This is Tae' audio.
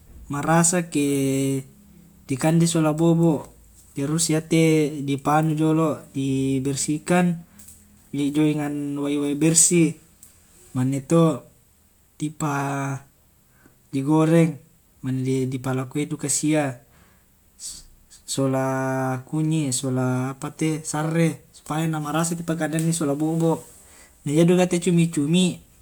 marasa ke di kande sola bo'bo', terus yate dipanu jolo' di bersihkan jio enang wai-wai bersih maneto' di goreng mane di palakoi duka sia sola kunyi sola apate, sarre supaya namarasa di pakandeang sola bo'bo' na yaduka te cumi-cumi